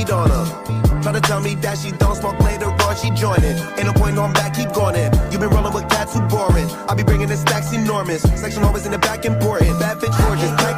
on him. Try to tell me that she don't smoke later on, she it. Ain't no point on back, keep performance. Section always in the back important. Bad bitch gorgeous, back